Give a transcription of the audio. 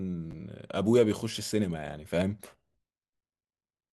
كان ابويا بيخش السينما يعني فاهم